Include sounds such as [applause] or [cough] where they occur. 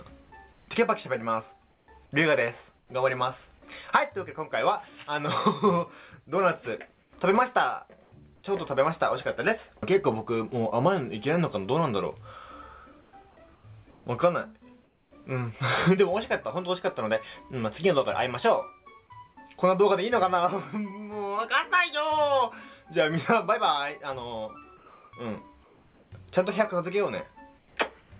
テキパキ喋ります。龍河です。頑張ります。はい、というわけで今回は、あの [laughs] ドーナツ、食べましたちょうど食べました。美味しかったです。結構僕、もう甘いのいけないのかなどうなんだろうわかんない。うん。[laughs] でも美味しかった。ほんと美味しかったので、うん、まあ、次の動画で会いましょう。こんな動画でいいのかな [laughs] もうわかんないよーじゃあみんな、バイバイ。あのうん。ちゃんと100預けようね。